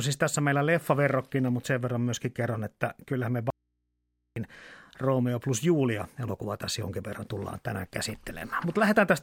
siis tässä meillä leffaverrokkina, mutta sen verran myöskin kerron, että kyllähän me Bas Romeo plus Julia elokuva tässä jonkin verran tullaan tänään käsittelemään. Mutta lähdetään tästä